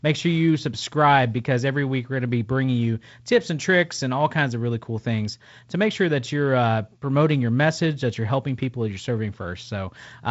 Make sure you subscribe because every week we're going to be bringing you tips and tricks and all kinds of really cool things to make sure that you're uh, promoting your message, that you're helping people, that you're serving first. So,